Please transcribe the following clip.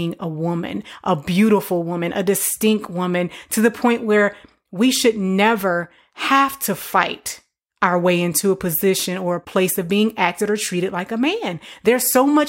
a woman, a beautiful woman, a distinct woman, to the point where we should never have to fight our way into a position or a place of being acted or treated like a man. There's so much